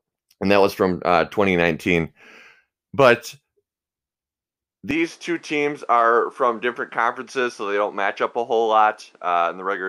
and that was from uh, 2019. But these two teams are from different conferences, so they don't match up a whole lot uh, in the regular